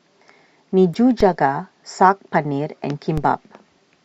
Nikujaga Saag Paneer and Kimbap